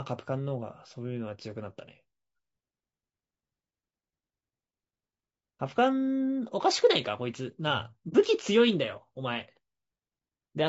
あカプカンの方がそういうのは強くなったね。カプカン、おかしくないか、こいつ。なあ、武器強いんだよ、お前。で、あ